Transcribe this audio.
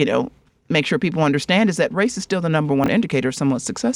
know, make sure people understand is that race is still the number one indicator of someone's success